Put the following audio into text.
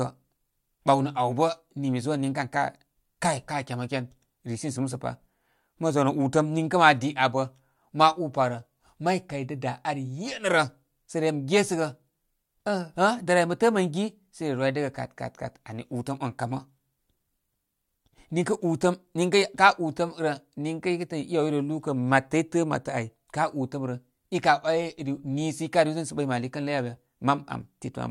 bawnə an bə nii mi zo nə niŋkə an kə' a kay kā kemken resini sə musə pa. Mo zo nə itəm niŋkə ma di abə ma u pwarə, may da' da' ar ye' nə, rə sə rem gesəgə ən ghə dər ay mə təə mən gi? Sə i re rwidəgə ka't ka't ka't, ani ūtəm on kamə. Niŋkə utəm, niŋkə ka utəm rə, ninŋkə mə, i tə'ə' matə ay, ka ūtəm rə i ka' 'way rim niisə i ka' riwdənə sə' ɓəyma al i kən ləy abə ya? Man ām ditəm,